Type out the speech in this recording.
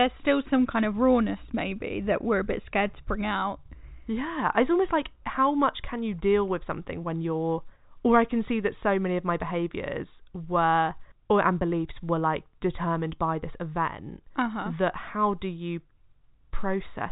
there's still some kind of rawness, maybe, that we're a bit scared to bring out. Yeah. It's almost like how much can you deal with something when you're. Or I can see that so many of my behaviors were, or and beliefs were like determined by this event. Uh-huh. That how do you process